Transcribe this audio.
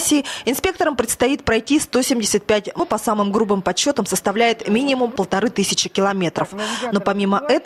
инспекторам предстоит пройти 175 по самым грубым подсчетам составляет минимум полторы тысячи километров. Но помимо этого